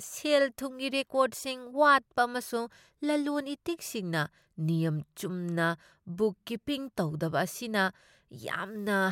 ꯁꯦꯜ ꯊꯨꯝꯒꯤ ꯔꯦꯀꯣꯔꯗꯁꯤꯡ ꯋꯥꯠꯄ ꯑꯃꯁꯨꯡ ꯂꯂꯣꯟ ꯏꯇꯤꯛꯁꯤꯡꯅ ꯅꯤꯌꯝ ꯆꯨꯝꯅ ꯕꯨꯛ ꯀꯤꯄꯤꯡ ꯇꯧꯗꯕ ꯑꯁꯤꯅ ꯌꯥꯝꯅ